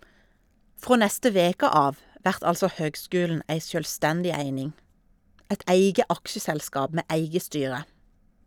Frå neste veke av vert altså høgskulen ei sjølvstendig eining, eit eige aksjeselskap med eige styre.